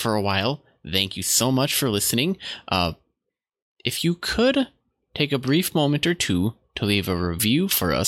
for a while, thank you so much for listening. Uh, if you could take a brief moment or two to leave a review for us